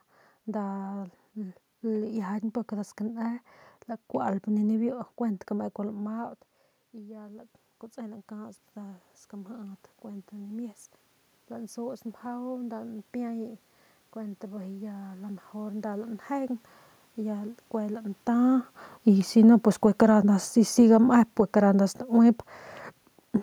nda laiajañ nda skane lakualp nibiu kuent kume kuajau lamaut ya kutsi y ya kutsi lancasp nda skamjit kuent namies lasus mjau nda npiay kuent bijiy ya nda lanjeng ya kue nda lanta si no kue kara si siga mep kue kara kue stauip